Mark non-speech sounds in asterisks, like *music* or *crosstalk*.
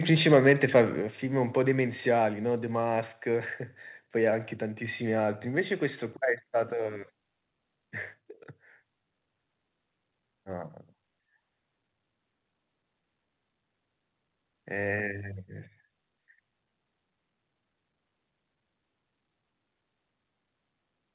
principalmente fa film un po' demenziali, no? The Mask, *laughs* poi anche tantissimi altri, invece questo qua è stato... *laughs* No, eh,